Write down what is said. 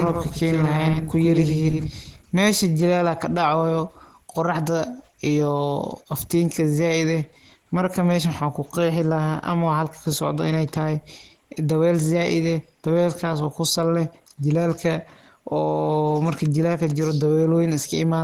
roobka keeni lahaayeen kuyar yihiin meesha jilaala kadhacooyo qoraxda iyo aftiinka saaid eh marka meesha waxa kuqeexi lahaa ama wax halka kasodo ineey tahay dabeel saaid eh dabeel aaso kusal leh jilaalka oo marka jilaaka jiro dabeelooyin iska